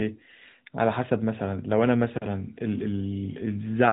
ايه على حسب مثلا لو انا مثلا ال ال الزعل